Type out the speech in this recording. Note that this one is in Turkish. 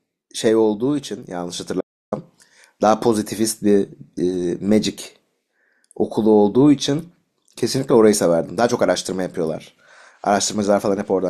şey olduğu için yanlış hatırlamıyorsam. Daha pozitivist bir e, magic okulu olduğu için kesinlikle orayı severdim. Daha çok araştırma yapıyorlar. Araştırmacılar falan hep oradan